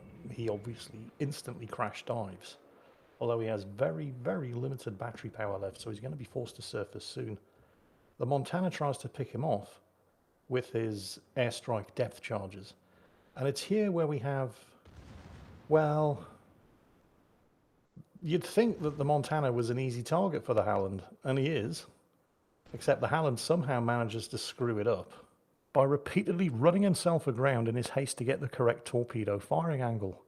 he obviously instantly crash dives. Although he has very, very limited battery power left, so he's going to be forced to surface soon. The Montana tries to pick him off with his airstrike depth charges. And it's here where we have, well, you'd think that the Montana was an easy target for the Halland, and he is. Except the Halland somehow manages to screw it up by repeatedly running himself aground in his haste to get the correct torpedo firing angle.